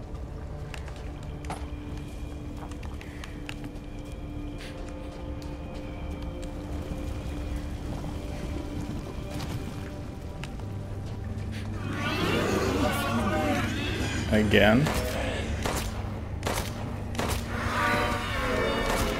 again.